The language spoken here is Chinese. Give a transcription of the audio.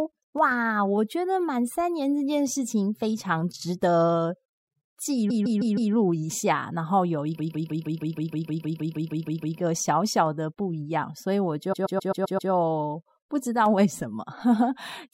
哇，我觉得满三年这件事情非常值得记录一下，然后有一个小小的不一样，所以我就。不知道为什么，